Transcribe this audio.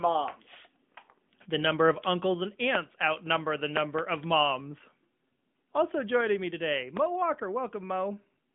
moms. The number of uncles and aunts outnumber the number of moms. Also joining me today, Mo Walker. Welcome, Mo.